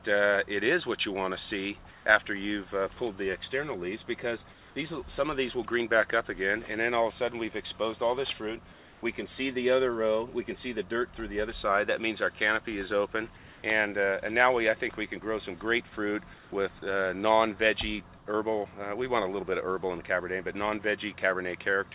uh, it is what you want to see after you've uh, pulled the external leaves because these some of these will green back up again and then all of a sudden we've exposed all this fruit we can see the other row we can see the dirt through the other side that means our canopy is open and uh, and now we I think we can grow some great fruit with uh, non-veggie herbal uh, we want a little bit of herbal in Cabernet but non-veggie Cabernet characters